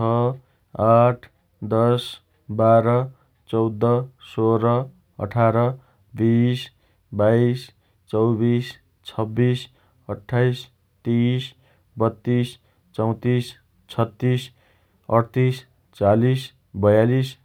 आठ, दस, बाह्र, चौध, सोह्र, अठार, बिस, बाइस, चौबिस, छब्बिस, अट्ठाइस, तिस, बत्तिस, चौतिस, छत्तिस, अठतिस, चालिस, बयालिस,